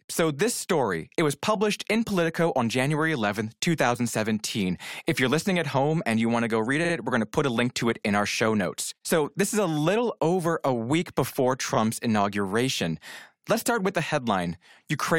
So, this story, it was published in Politico on January 11th, 2017. If you're listening at home and you want to go read it, we're going to put a link to it in our show notes. So, this is a little over a week before Trump's inauguration. Let's start with the headline Ukrainian